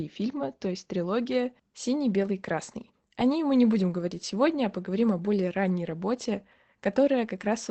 фильма, то есть трилогия «Синий, белый, красный». О ней мы не будем говорить сегодня, а поговорим о более ранней работе, которая как раз